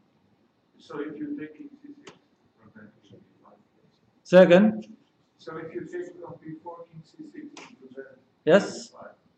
So if you take it, it revenge Second. So if you take it on b4, king c6, Yes. Five